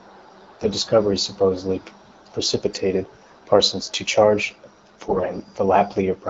The discovery supposedly precipitated Parsons to charge for the lap leader